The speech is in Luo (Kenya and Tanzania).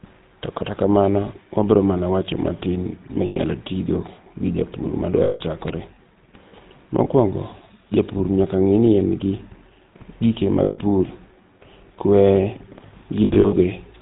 To kata kamano wabiromana wacho matin minyalo tigo gi japur madwaro chakore. Mokwongo, japur nyaka ng'e ni en gi gike mag pur. Kwe gi dhoge